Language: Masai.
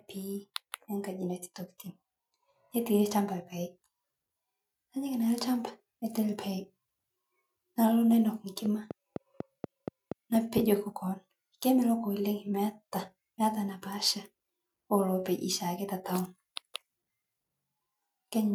nshapii ee ngaji natii ntokitin netii lshamba lpaeg, najing naa lshamba naitai lpaeg nalo nainok ikima napejoki koon kemelok oleng meata, meata nepaacha oo lopeji chaake te (cs town cs)kenyunyuk